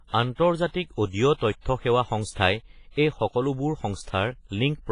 আন্তৰ্জাতিক অডিঅ’ তথ্য সেৱা সংস্থাই এই সকলোবোৰ সংস্থাৰ লিংক